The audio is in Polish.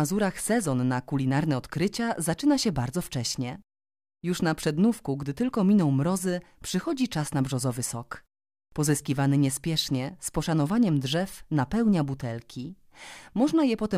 Mazurach sezon na kulinarne odkrycia zaczyna się bardzo wcześnie. Już na przednówku, gdy tylko miną mrozy, przychodzi czas na brzozowy sok. Pozyskiwany niespiesznie, z poszanowaniem drzew, napełnia butelki. Można je potem